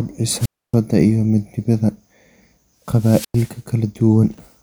kobcisaa nabadda iyo midnimada kala duwan .